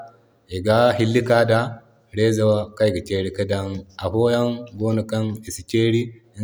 iga hilli kaa da, reza kan iga keri ka dan siini ra. Afoyan gono kan isi keri